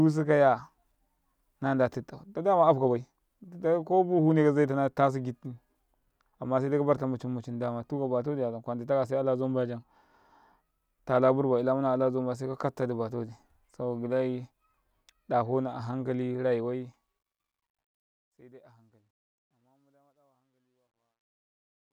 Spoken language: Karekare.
tusukaya nan da tiɗtaȕ dita dama abkabai kabuhune ka ნeta na tasi giɗtini amma saidai kabarta mucim mucim amma saidai kabarta mucim tuka ba wadiya kwanti aka ya sai ala zambaiya jam tala burba ˥ila muna ka ala zambaidam sai kakastadi batawadi saboka gidai ɗafona ahankali, ruyuwai saidai ahankali. Amma muda maɗafa ahankali bayafa